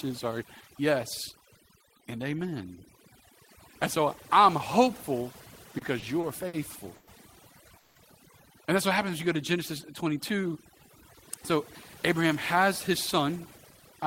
are yes and amen. And so I'm hopeful because you're faithful. And that's what happens you go to Genesis 22. So Abraham has his son,